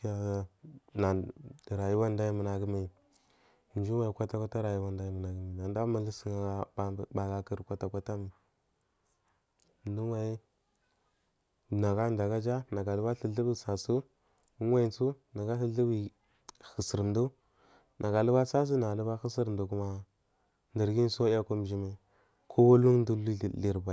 gaskiya nan rayuwar da aiyi munagumai mjiwayi rayuwarda aiyi kwata kwata aiyimunagumai naɗa amulsugu abardagakar kwata kwatamai nɗurwayi nagu indagaja nagu lathuthubusu uwanyisu athubu husurmɗu lguhasasu lagulagahusumtu kuma nɗurguyi suna akumjimai kowa uhun du hbafi